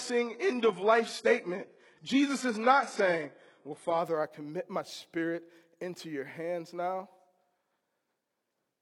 end of life statement. Jesus is not saying, Well, Father, I commit my spirit into your hands now.